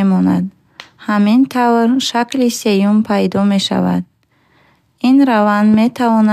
мемонад. Ҳамин тавр, шакли сеюмӣ пайдо мешавад. Ин раванд метавонад